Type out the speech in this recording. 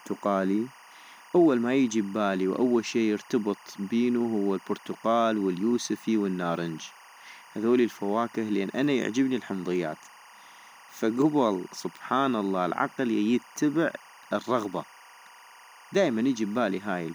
البرتقالي أول ما يجي ابالي وأول شي يرتبط بينو هو البرتقال واليوسفي والنارنج ، هذولي الفواكه، لان أنا يعجبني الحمضيات ، فكبل سبحانه الله العقل يتبع الرغبة - دائما يجي ابالي هاي